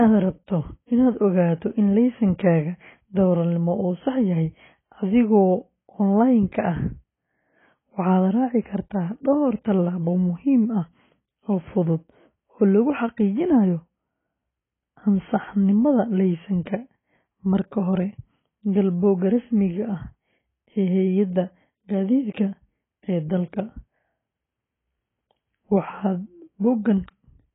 aad rabto inaad ogaato in laysankaaga darawalnimo uu sax yahay adigoo online-ka ah, waxaad raaci kartaa dhowr tallaabo muhiim ah oo fudud oo lagu xaqiijinayo ansaxnimada laysanka. Marka hore, gal bogga rasmiga ah ee hay’adda gaadiidka ee dalkaaga, waxaad